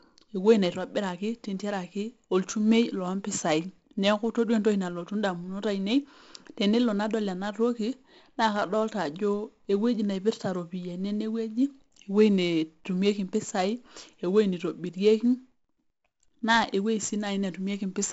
Eweji naitobirakj tenkaraki ilchumei loo mpisai . Neeku todua entoki nalotu damunot ainei tenelo nadol enatoki naa kadolita ajo eweji naipirta iropiani, eneweji, eweji neshumiekie mpisai, eweji nitobirieki naa eweji sii naji natumieki